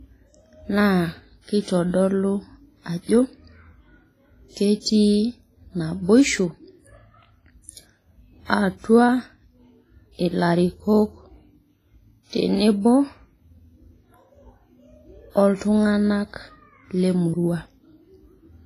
naa kitodolu ajo ketii naboisho atua larikok tenebo oltunganak lemurua.